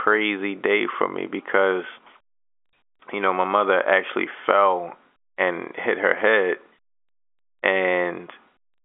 crazy day for me because you know, my mother actually fell and hit her head and